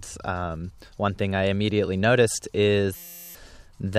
um, one thing I immediately noticed is